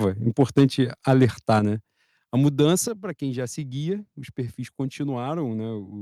é importante alertar, né? A mudança, para quem já seguia, os perfis continuaram né, o,